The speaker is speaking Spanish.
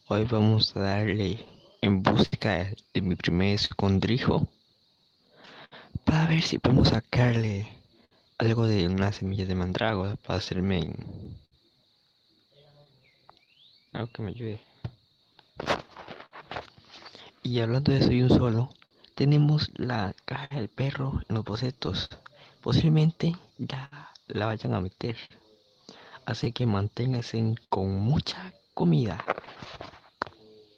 Hoy vamos a darle en busca de mi primer escondrijo para ver si podemos sacarle algo de una semilla de mandrago para hacerme algo que me ayude. Y hablando de eso y un solo, tenemos la caja del perro en los bocetos. Posiblemente ya la vayan a meter. Así que manténgase con mucha comida.